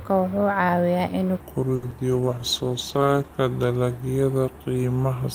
wuxuu caawiyaa inuu kordhiyo wax soo saarka dalagyada qiimaha sare